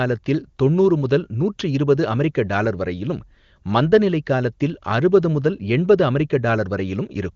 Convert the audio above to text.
காலத்தில் தொண்ணூறு முதல் நூற்று இருபது அமெரிக்க டாலர் வரையிலும், மந்தநிலை காலத்தில் அறுபது முதல் எண்பது அமெரிக்க டாலர் வரையிலும்